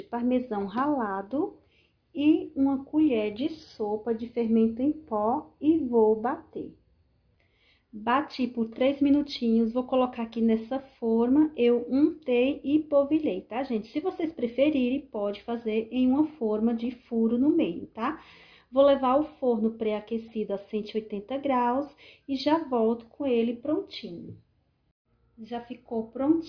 parmesão ralado e uma colher de sopa de fermento em pó e vou bater. Bati por três minutinhos, vou colocar aqui nessa forma, eu untei e polvilhei, tá, gente? Se vocês preferirem, pode fazer em uma forma de furo no meio, tá? Vou levar ao forno pré-aquecido a 180 graus e já volto com ele prontinho. Já ficou